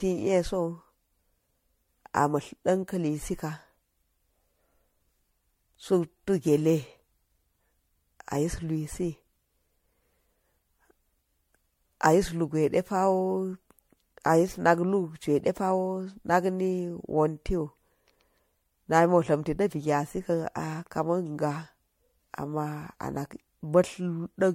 i, a so, a mtla̱r ɗan kalisika so tu gele ayis luisi, ayis lugwai ɗepa̱wo, ayis nak lujwai depawo nakni wonti wu, namiwo tla̱mti na bi gyazi ka̱n a ka̱ma̱n ga̱, amma ana̱k mtla̱r ɗan